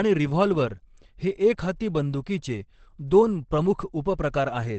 आणि रिव्हॉल्व्हर हे एकहाती बंदुकीचे दोन प्रमुख उपप्रकार आहेत.